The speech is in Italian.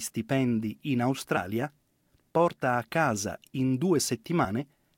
stipendi in Australia porta a casa in due settimane